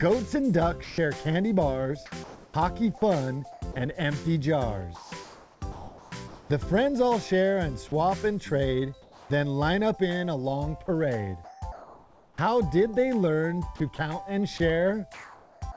Goats and ducks share candy bars, hockey fun, and empty jars. The friends all share and swap and trade, then line up in a long parade. How did they learn to count and share?